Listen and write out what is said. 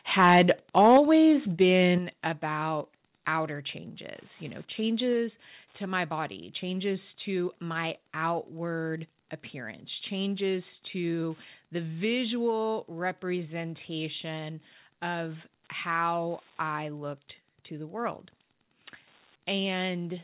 had always been about outer changes, you know, changes to my body, changes to my outward appearance, changes to the visual representation of how I looked to the world. And